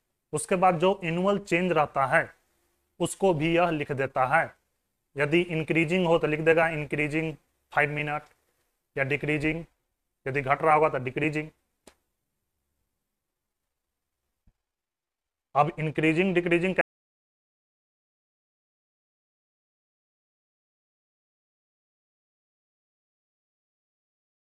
उसके बाद जो एनुअल चेंज रहता है उसको भी यह लिख देता है यदि इंक्रीजिंग हो तो लिख देगा इंक्रीजिंग फाइव मिनट या डिक्रीजिंग यदि घट रहा होगा तो डिक्रीजिंग अब इंक्रीजिंग डिक्रीजिंग कैसे जितना